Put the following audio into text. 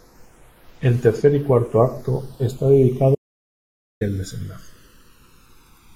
El tercer y cuarto acto está dedicado y al desenlace.